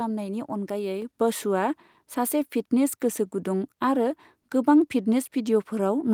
खालामनायनि अनगायै बसुआ सासे फिटनेस गोसोगुदुं आरो गोबां फिटनेस भिदिअफोराव